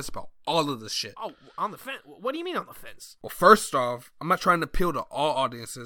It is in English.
about all of this shit. Oh, on the fence? What do you mean on the fence? Well, first off, I'm not trying to appeal to all audiences.